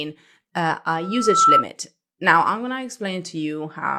uh, a usage limit now i'm going to explain to you